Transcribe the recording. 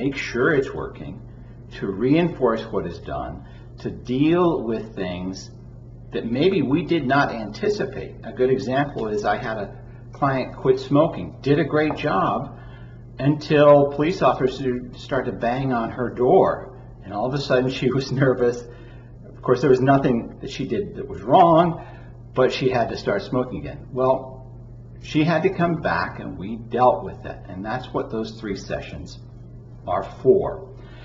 sure it's working, to reinforce what is done, to deal with things that maybe we did not anticipate. A good example is I had a client quit smoking, did a great job until police officers started to bang on her door. And all of a sudden she was nervous. Of course, there was nothing that she did that was wrong, but she had to start smoking again. Well, she had to come back and we dealt with it. And that's what those three sessions are for.